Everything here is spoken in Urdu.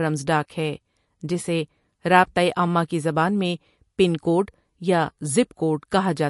رمز ڈاک ہے جسے رابطہ عامہ کی زبان میں پن کوڈ یا ژپ کوڈ کہا